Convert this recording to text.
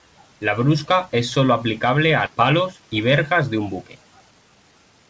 La brusca es solo aplicable a palos y vergas de un buque.